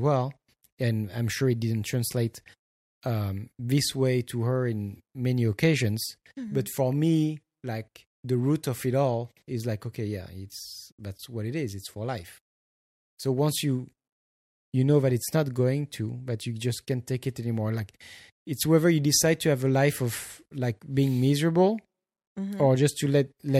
well, and I'm sure it didn't translate um, this way to her in many occasions. Mm-hmm. But for me, like the root of it all is like, okay, yeah, it's that's what it is. It's for life. So once you you know that it's not going to, but you just can't take it anymore. Like it's whether you decide to have a life of like being miserable mm-hmm. or just to let let